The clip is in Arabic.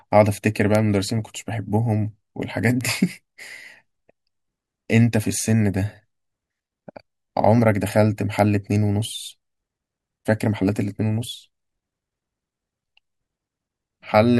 اقعد افتكر بقى المدرسين ما كنتش بحبهم والحاجات دي انت في السن ده عمرك دخلت محل اتنين ونص فاكر محلات الاتنين ونص محل